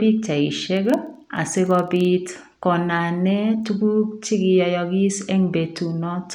pichaisheek asikobiit konameen tuguuk chekiyahagis en betuut noton,